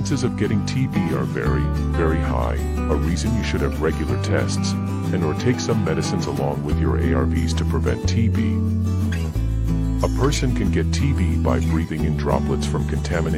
chances of getting TB are very, very high, a reason you should have regular tests, and or take some medicines along with your ARVs to prevent TB. A person can get TB by breathing in droplets from contaminated